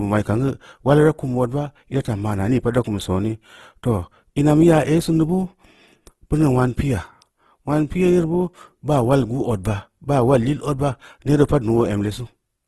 bu ma’i kam geu wal ira kum odba īra taa manaa nii pad da kum sooni. Too, ina neu yea ei sin neu boo beuneu nuuan pi’ya, noan pi’yereu boo baa wal gi odba, baa wal yil odba, neere pad neu oo em lesu,